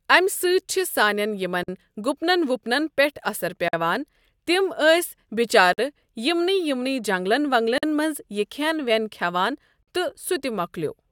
امہ سۭتۍ چھُ سانٮ۪ن یِمَن گُپنَن وُپنَن پٮ۪ٹھ اَثر پٮ۪وان تِم أسۍ بِچارٕ یِمنٕے یِمنٕے جنٛگلَن ونٛگلَن منٛز یہِ کھٮ۪ن وٮ۪ن کھٮ۪وان تہٕ سہ تہِ مۄکلیٛوو۔